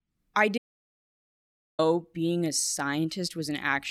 I didn't know being a scientist was an actual